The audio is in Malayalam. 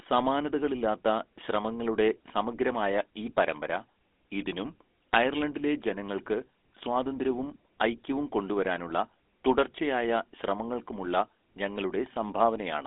സമാനതകളില്ലാത്ത ശ്രമങ്ങളുടെ സമഗ്രമായ ഈ പരമ്പര ഇതിനും അയർലണ്ടിലെ ജനങ്ങൾക്ക് സ്വാതന്ത്ര്യവും ഐക്യവും കൊണ്ടുവരാനുള്ള തുടർച്ചയായ ശ്രമങ്ങൾക്കുമുള്ള ഞങ്ങളുടെ സംഭാവനയാണ്.